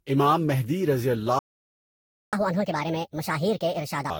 امام مہدی رضی اللہ عنہ کے بارے میں مشاہیر کے ارشادات